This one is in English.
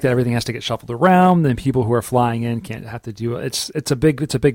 that everything has to get shuffled around, then people who are flying in can't have to do it. It's it's a big it's a big